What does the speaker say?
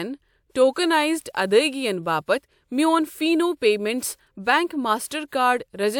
tokenized ادٲیگین باپتھ میون فیٖٚنو پیمیٚنٛٹس بیٚنٛک ماسٹر کارڈ